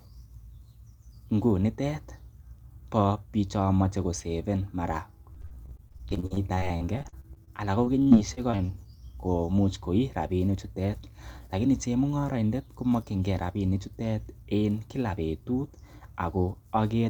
ngunitet bo bichon moche koseven mara kenyit agenge ana ko kenyisiek oeng komuch koi rabinik chutet lakini chemung'oroindet komokinge rabinik chutet en kila betut ago ogere